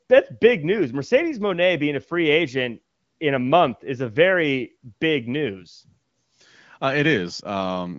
that's big news. Mercedes Mone being a free agent in a month is a very big news. Uh, it is. Um,